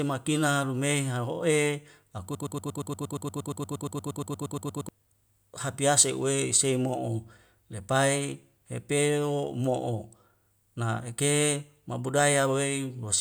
makina lumei ha o'e hakuse hapiase uwei sei mo'o lepai pepeo mo'o na eke ma budaya wei